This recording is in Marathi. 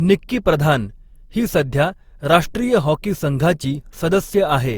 निक्की प्रधान ही सध्या राष्ट्रीय हॉकी संघाची सदस्य आहे.